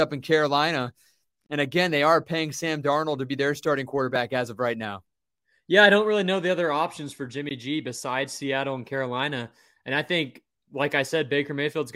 up in Carolina? And again, they are paying Sam Darnold to be their starting quarterback as of right now. Yeah, I don't really know the other options for Jimmy G besides Seattle and Carolina. And I think, like I said, Baker Mayfield's